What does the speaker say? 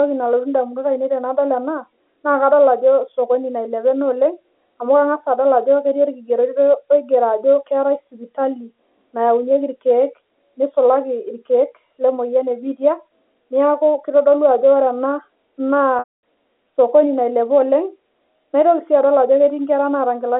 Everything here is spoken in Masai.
entoki nalotu ndamunot ainei tenadol ena naa kado l ajo sokoni nailepa ena oleng amu kangaas addol ajo ketii orkigeroto oigero ajo keetae sipitali nayaunyeki rkiek neisulaki rkiek le moyian ee biitia niaku keitodolu ajo ore ena naa sokoni nailepa oleng naitoki sii adol ajo ketii nkerra naata nkilanik